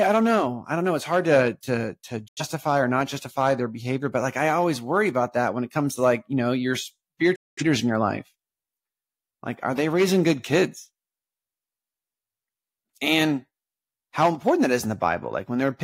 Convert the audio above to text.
I don't know i don't know it's hard to to to justify or not justify their behavior but like i always worry about that when it comes to like you know your spiritual leaders in your life like are they raising good kids and how important that is in the Bible. Like when they're